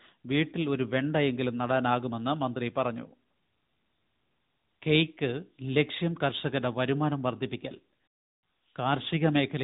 വീട്ടിൽ ഒരു വെണ്ടയെങ്കിലും നടാനാകുമെന്ന് മന്ത്രി പറഞ്ഞു കേക്ക് ലക്ഷ്യം കർഷകരുടെ വരുമാനം വർദ്ധിപ്പിക്കൽ കാർഷിക മേഖലയിൽ